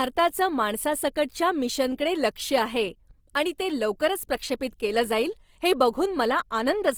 भारताचं माणसासकटच्या मिशनकडे लक्ष्य आहे आणि ते लवकरच प्रक्षेपित केलं जाईल हे बघून मला आनंद